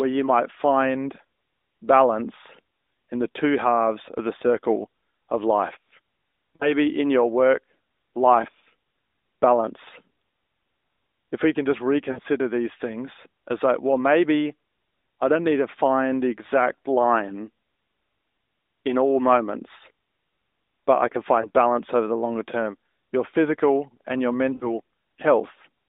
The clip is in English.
where you might find balance in the two halves of the circle of life maybe in your work life balance. If we can just reconsider these things as like, well, maybe I don't need to find the exact line in all moments, but I can find balance over the longer term. Your physical and your mental health.